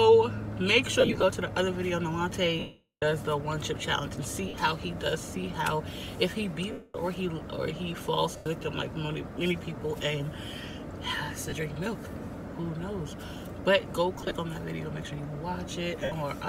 make sure you go to the other video Nolante does the one chip challenge and see how he does see how if he beats or he or he falls victim like many, many people and has to drink milk who knows but go click on that video make sure you watch it all our